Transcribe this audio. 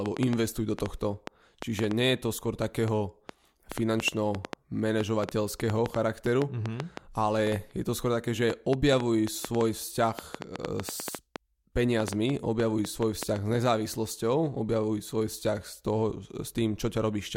alebo investuj do tohto. Čiže nie je to skôr takého finančno-manažovateľského charakteru, mm-hmm. ale je to skôr také, že objavuj svoj vzťah eh, s peniazmi, objavuj svoj vzťah s nezávislosťou, objavuj svoj vzťah s, toho, s tým, čo ťa robí